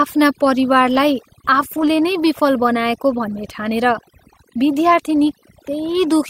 आफ्ना परिवारलाई आफूले नै विफल बनाएको भन्ने ठानेर विद्यार्थी निकै दुखी